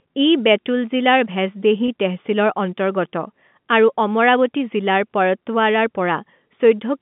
ই বেতুল জিলাৰ ভেঁচদেহী টেহচিলৰ অন্তৰ্গত আৰু অমৰাৱতী জিলাৰ পৰতৱাড়াৰ পৰা চৈধ্য